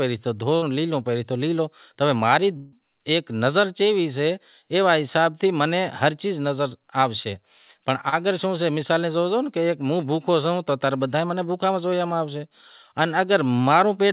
حساب سیں امیں ہر چیز ایوی نظر آوسے، اگر ہوں بوکھو سوں تو بدہا ئی موں نیں بوکھا نظر آسیں اگر ماں رو پیٹ